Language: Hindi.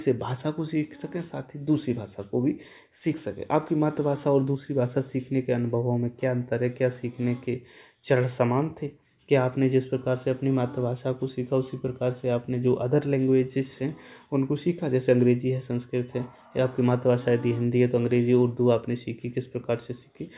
से भाषा को सीख सकें साथ ही दूसरी भाषा को भी सीख सकें आपकी मातृभाषा और दूसरी भाषा सीखने के अनुभवों में क्या अंतर है क्या सीखने के चरण समान थे कि आपने जिस प्रकार से अपनी मातृभाषा को सीखा उसी प्रकार से आपने जो अदर लैंग्वेजेस हैं उनको सीखा जैसे अंग्रेजी है संस्कृत है या आपकी मातृभाषा यदि हिंदी है तो अंग्रेजी उर्दू आपने सीखी किस प्रकार से सीखी